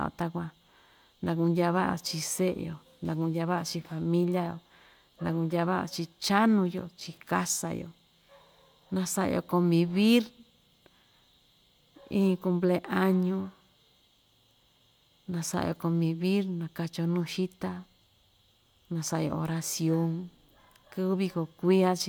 takuan, naa kundyaa vaꞌa‑yo chiꞌin seꞌe‑yo, na kundyaa vaꞌa‑yo chiꞌin familia‑yo na kundya vaꞌa‑yo chiꞌin chanu‑yo chiꞌin kasa‑yo na saꞌa‑yo convivir iin cumpleaño na saꞌa‑yo convivir na kachi‑yo nuu xita na saꞌa‑yo oración kɨvɨ viko kuiya‑chi